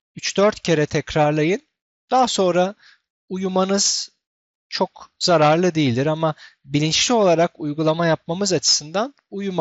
3-4 kere tekrarlayın. Daha sonra uyumanız çok zararlı değildir ama bilinçli olarak uygulama yapmamız açısından